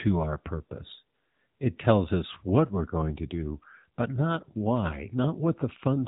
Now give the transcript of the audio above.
to our purpose. It tells us what we're going to do, but not why, not what the